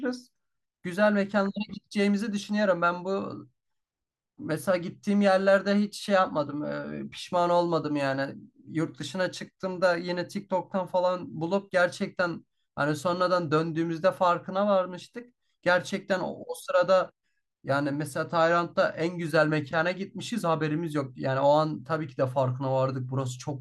Güzel mekanlara gideceğimizi düşünüyorum. Ben bu Mesela gittiğim yerlerde hiç şey yapmadım, e, pişman olmadım yani. Yurt dışına çıktığımda yine TikTok'tan falan bulup gerçekten hani sonradan döndüğümüzde farkına varmıştık. Gerçekten o, o sırada yani mesela Tayland'da en güzel mekana gitmişiz haberimiz yok. Yani o an tabii ki de farkına vardık burası çok